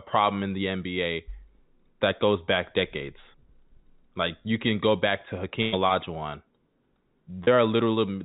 problem in the NBA that goes back decades. Like you can go back to Hakeem Olajuwon. There are literal